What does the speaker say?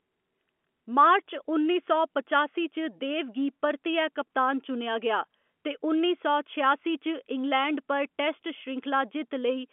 मार्च उन्नी सौ पचासी च देव गी परतियै कप्तान चुनेआ गेआ ते उन्नी सौ छेआसी च इंग्लैंड पर टेस्ट श्रृंखला जित्त लेई